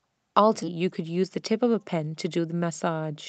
alternatively you can use the tip of A pen to do the massage